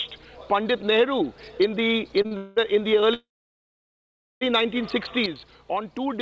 Pandit Nehru in the in the in the early 1960s on two debates